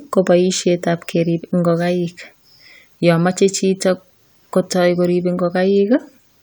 ko boisiet ab keriib ingogaik yamechei chitoo koyai koriib ingogaik ii